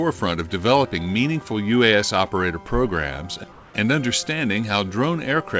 forefront of developing meaningful UAS operator programs and understanding how drone aircraft